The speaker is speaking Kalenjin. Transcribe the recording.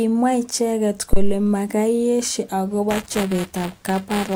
Kimwa icheket kole makoi esho akobo chobet ab komborok